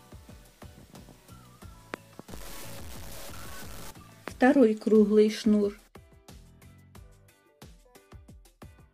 Второй круглый шнур